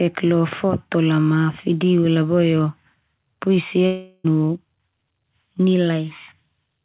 lo foto la ma video la boe o, puisi nanu nilai.